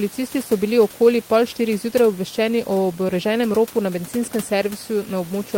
policisti so bili okoli pol štirih zjutraj obveščeni o oboroženem ropu na bencinskem servisu na območju